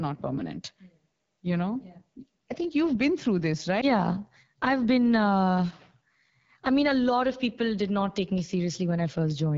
not permanent yeah. you know yeah. I think you've been through this, right? Yeah. I've been, uh, I mean, a lot of people did not take me seriously when I first